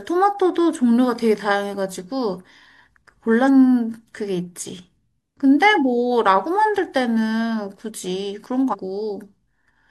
토마토도 종류가 되게 다양해가지고, 골라 쓰는 그게 있지. 근데 뭐 라고 만들 때는 굳이 그런 거 되고